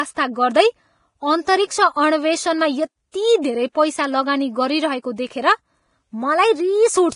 गर्दै अन्तरिक्ष अन्वेषणमा यति धेरै पैसा लगानी गरिरहेको देखेर मलाई रिस उठ्छ।